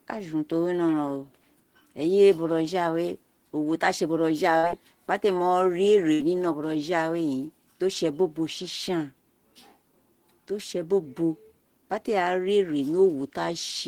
okasé urun ti o winoron, eyé bojoghawé owo ti a sé bojoghawé gba té mo ri ere ninọrọn bojoghawé in di o sé ebobo sisan, di o sé ebobo gba té wa ri ere ni owo ti a sé